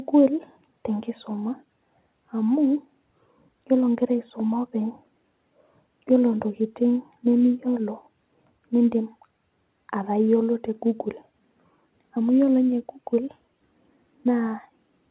[google tenkisuma amu yiolo nkera isuma openy, yiolo ntokitin nimiyiolo, nindim atayiolo tegoogle , amu yiolo nye google